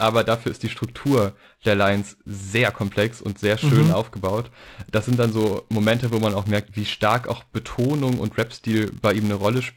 aber dafür ist die Struktur der Lines sehr komplex und sehr schön mhm. aufgebaut. Das sind dann so Momente, wo man auch merkt, wie stark auch Betonung und Rap-Stil bei ihm eine Rolle